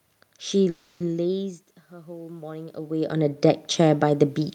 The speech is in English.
she lazed her whole morning away on A deck chair by the beach